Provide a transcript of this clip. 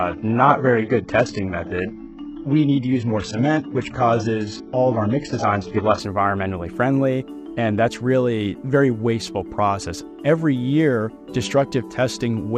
uh, not very good testing method, we need to use more cement, which causes all of our mix designs to be less environmentally friendly. And that's really very wasteful process. Every year, destructive testing